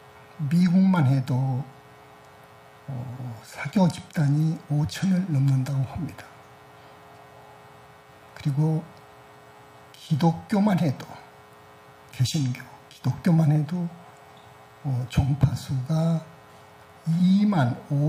미국만 해도 어, 사교 집단이 5천을 넘는다고 합니다. 그리고 기독교만 해도 개신교, 기독교만 해도 어, 종파수가 2만